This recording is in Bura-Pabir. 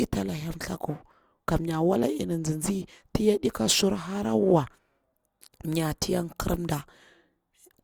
la hyel thaku kamaya wala nya nzinzi ti yaɗika sur hara wa, myati ya kir mda,